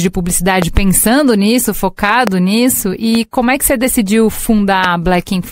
de publicidade pensando nisso, focado nisso, e como é que você decidiu fundar a Black